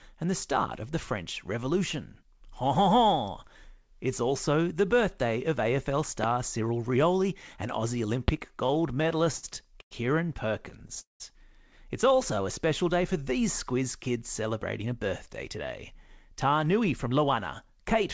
and the start of the French Revolution. Ha ha ha! It's also the birthday of AFL star Cyril Rioli and Aussie Olympic gold medalist Kieren Perkins. It's also a special day for these Squiz kids celebrating a birthday today. Ta Nui from Loana, Kate